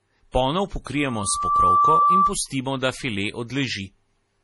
Ponev pokrijemo s pokrovko in pustimo da file odleži.